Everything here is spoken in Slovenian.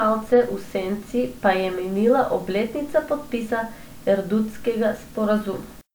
malce v senci pa je minila obletnica podpisa erdutskega sporazuma.